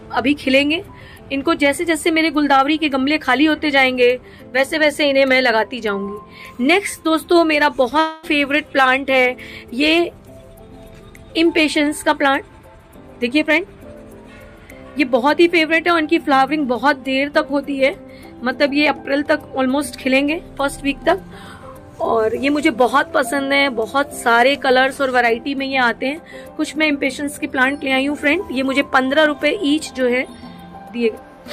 अभी खिलेंगे इनको जैसे जैसे मेरे गुलदावरी के गमले खाली होते जाएंगे वैसे वैसे इन्हें मैं लगाती जाऊंगी नेक्स्ट दोस्तों मेरा बहुत फेवरेट प्लांट है ये इम्पेशंस का प्लांट देखिए फ्रेंड ये बहुत ही फेवरेट है और इनकी फ्लावरिंग बहुत देर तक होती है मतलब ये अप्रैल तक ऑलमोस्ट खिलेंगे फर्स्ट वीक तक और ये मुझे बहुत पसंद है बहुत सारे कलर्स और वैरायटी में ये आते हैं कुछ मैं इम्पेशंस के प्लांट ले आई हूँ फ्रेंड ये मुझे पंद्रह रुपये ईच जो है ये